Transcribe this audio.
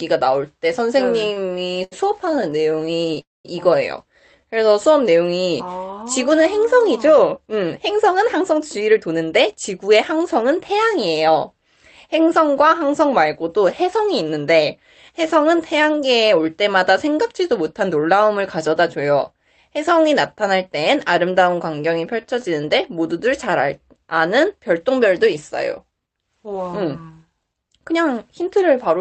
얘기가 나올 때 선생님이 네. 수업하는 내용이 이거예요. 그래서 수업 내용이 아. 지구는 행성이죠. 음, 행성은 항성 주위를 도는데 지구의 항성은 태양이에요. 행성과 항성 말고도 해성이 있는데 해성은 태양계에 올 때마다 생각지도 못한 놀라움을 가져다 줘요. 해성이 나타날 땐 아름다운 광경이 펼쳐지는데 모두들 잘 아는 별똥별도 있어요. 와. 음. 그냥 힌트를 바로